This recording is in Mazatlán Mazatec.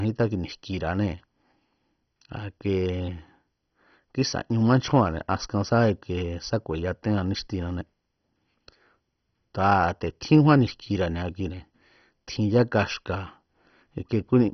táni̱jkira̱anéé a̱ i̱ke kísa̱ ñu mánchjónra̱ne̱ askan sá ke sá ku̱e̱yatéan níxtinané, tu̱a a̱ te̱ tjínkjúánni jkira̱ ni̱a kine̱ tjin yáka jka̱ ike kúni